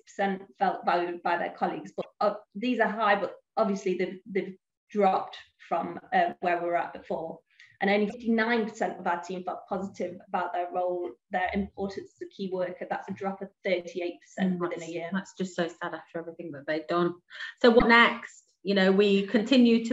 felt valued by their colleagues, uh, these are high, but obviously they've, they've dropped from uh, where we were at before. And only 59% of our team felt positive about their role, their importance as a key worker. That's a drop of 38% mm, within a year. That's just so sad after everything that they've done. So, what next? You know, we continue to